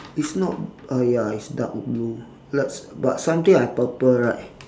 it's not uh ya it's dark blue like but something like purple right